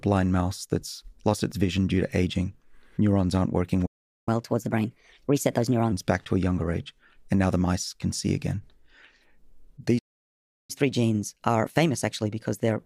blind mouse that's lost its vision due to aging neurons aren't working well towards the brain. Reset those neurons back to a younger age, and now the mice can see again. These three genes are famous actually because they're